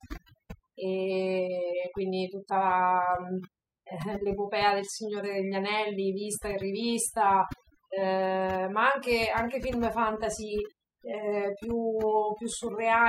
E quindi tutta la, mh, eh, l'epopea del Signore degli Anelli, vista e rivista, eh, ma anche, anche film fantasy eh, più, più surreali,